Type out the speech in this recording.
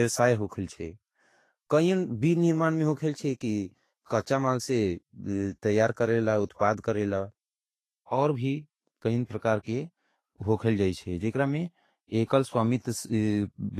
व्याख्यान हो गई छे काईं बी निर्मान में हो गई छे कि काचा माल से तैयार करेला, उत्पाद करेला, और भी काईं परकार के हो गई छे जेकरा में एकल स्वामित